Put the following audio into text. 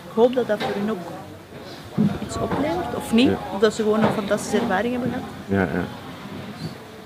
hoop dat dat voor hen ook iets oplevert, of niet. Of dat ze gewoon een fantastische ervaring hebben gehad. Ja, ja.